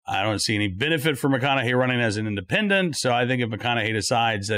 I don't see any benefit for McConaughey running as an independent. So I think if McConaughey decides that